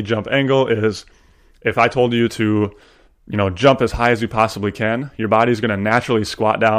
jump angle is if I told you to, you know, jump as high as you possibly can, your body's going to naturally squat